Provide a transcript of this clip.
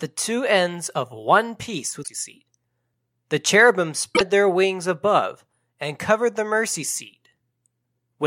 the two ends of one piece with seat. The cherubim spread their wings above and covered the mercy seat